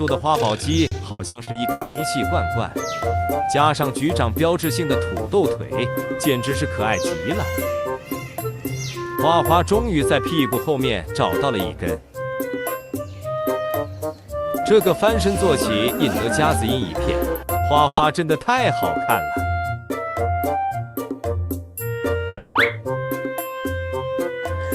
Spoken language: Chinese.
度的花宝鸡好像是一个气罐罐，加上局长标志性的土豆腿，简直是可爱极了。花花终于在屁股后面找到了一根，这个翻身坐起，引得夹子音一片。花花真的太好看了。